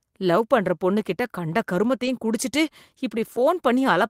love பண்ற பொண்ணுகிட்ட கண்ட கருமத்தையும் குடிச்சிட்டு இப்படி ஃபோன் பண்ணி அலப்பற